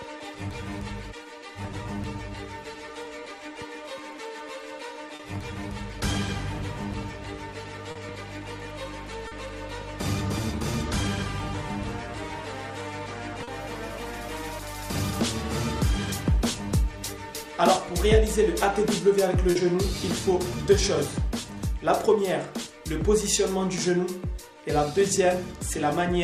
Alors pour réaliser le ATW avec le genou, il faut deux choses. La première, le positionnement du genou. Et la deuxième, c'est la manière